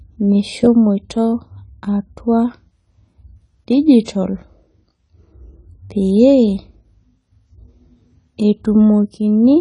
meshomoto atua dijitol, pee, etumokini,